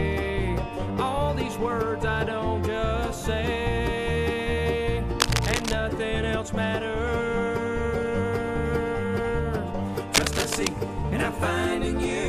seek and I find in you